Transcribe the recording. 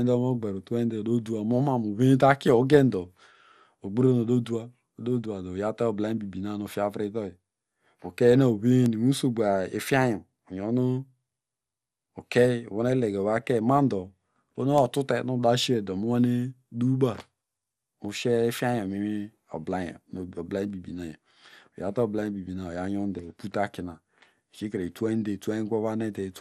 omogber otwanynd ododwa umonma oveyente akiyo ugendo ogburona ododwa ododwado uyawte oblanyu bibi nanu ufiavriteyo ukeynon uvenyen inwisogbo ifyany unyon ukey uvon elege mando ohonu otute nudashedo munwaneduba mushe ifyianyo minwi oblayno nukuru oblanyubibinayo uyawte oblaynbibi unyade dọ ikute akina lkikire itwany gwavahinente